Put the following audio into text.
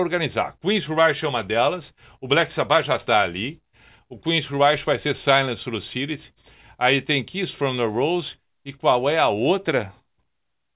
organizar. Queen's Rush é uma delas. O Black Sabbath já está ali. O Queen's Rush vai ser Silence Through Cities. Aí tem Kiss from the Rose. E qual é a outra?